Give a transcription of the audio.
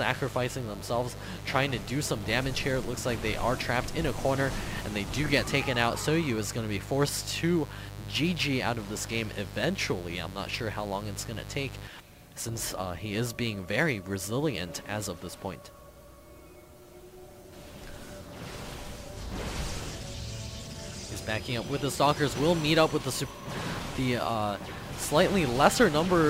sacrificing themselves, trying to do some damage here. It looks like they are trapped in a corner, and they do get taken out. Soyu is going to be forced to GG out of this game eventually. I'm not sure how long it's going to take, since uh, he is being very resilient as of this point. He's backing up with the Stalkers. will meet up with the, the uh, slightly lesser numbers